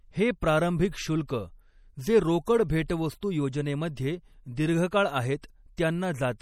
हे प्रारंभिक शुल्क, जे रोकड भेटवस्तू योजनेमध्ये दीर्घकाळ आहेत त्यांना जाते.